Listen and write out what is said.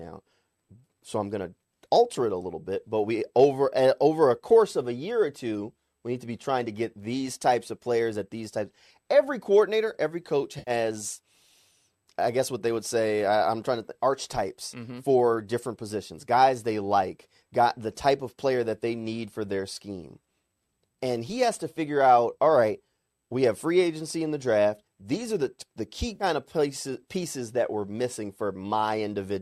now. So I'm going to alter it a little bit, but we over eh, over a course of a year or two, we need to be trying to get these types of players at these types. Every coordinator, every coach has I guess what they would say, I, am trying to th- archetypes mm-hmm. for different positions. Guys they like, got the type of player that they need for their scheme. And he has to figure out, all right, we have free agency in the draft these are the, the key kind of pieces that were missing for my individual